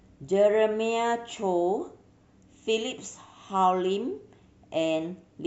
Jeremiah Choy Philips Hoalim and